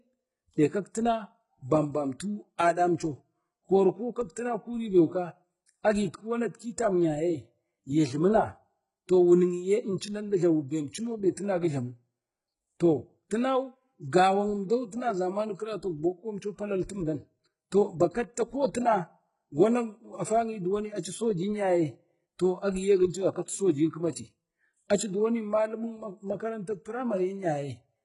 nek kak tina bam bamtu aɗamcho kori ko kak tina kuribeuka agiwutku wanatki tamyae ya jlumu na to wunuyi inchu tan ta jlamu bem cuno be gijlamu tina gawau emdau tina karatu boko palaltu emdau to bakatta ko tina wanan afanyi dowan aci sojin yaye to agi yee gincu ga kati sojin kima aci, aci duwon aci malamuk primaren yaye.